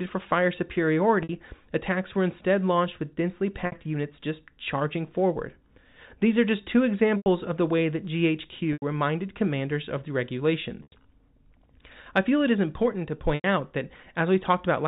for fire superiority, attacks were instead launched with densely packed units just charging forward. These are just two examples of the way that GHQ reminded commanders of the regulations. I feel it is important to point out that, as we talked about